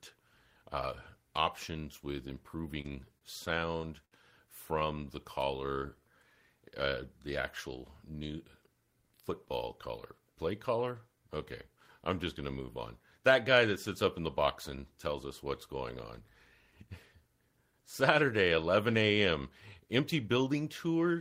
uh, options with improving sound from the collar, uh, the actual new football collar. Play collar, Okay. I'm just going to move on. That guy that sits up in the box and tells us what's going on. Saturday, 11 a.m. Empty building tour.